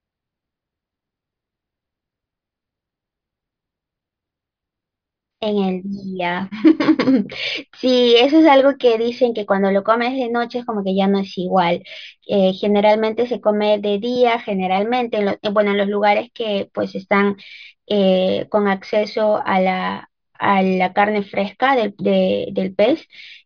En el día. Sí, eso es algo que dicen que cuando lo comes de noche es como que ya no es igual. Eh, generalmente se come de día, generalmente, en lo- eh, bueno, en los lugares que pues están eh, con acceso a la, a la carne fresca del, de- del pez,